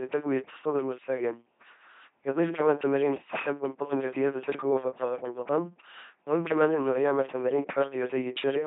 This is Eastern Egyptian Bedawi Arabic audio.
لتقوية الصدر والساقين يضيف كمان تمارين السحب والبطن لزيادة القوة في الظهر والبطن مهم كمان إنه يعمل تمارين كارديو زي الجري